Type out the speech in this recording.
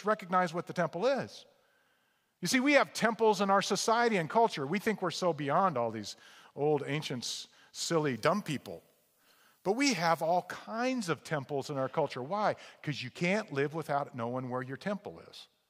recognize what the temple is. You see, we have temples in our society and culture. We think we're so beyond all these old, ancient, silly, dumb people. But we have all kinds of temples in our culture. Why? Because you can't live without knowing where your temple is,